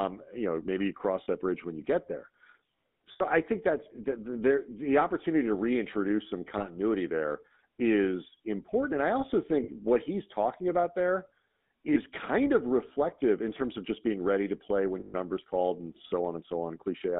Um, you know, maybe you cross bridge when you get there. So I think that's the, the, the opportunity to reintroduce some continuity there is important. And I also think what he's talking about there is kind of reflective in terms of just being ready to play when number's called and so on and so on, cliche